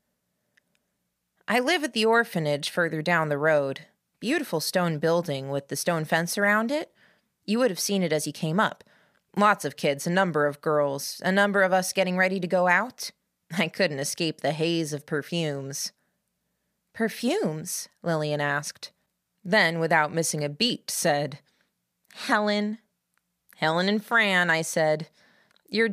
I live at the orphanage further down the road. Beautiful stone building with the stone fence around it. You would have seen it as you came up. Lots of kids, a number of girls, a number of us getting ready to go out. I couldn't escape the haze of perfumes. Perfumes? Lillian asked. Then, without missing a beat, said, Helen, Helen and Fran, I said. Your